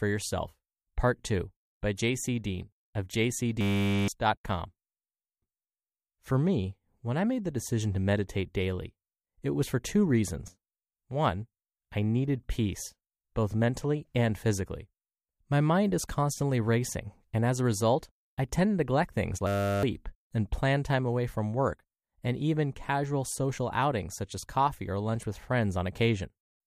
for yourself. Part 2 by JC Deen of jcdfitness.com. For me, when I made the decision to meditate daily, it was for two reasons. One, I needed peace, both mentally and physically. My mind is constantly racing, and as a result, I tend to neglect things like sleep and plan time away from work, and even casual social outings such as coffee or lunch with friends on occasion.